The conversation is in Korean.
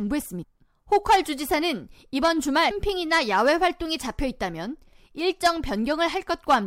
당부했습니다. 호컬 주지사는 이번 주말 캠핑이나 야외 활동이 잡혀 있다면 일정 변경을 할 것과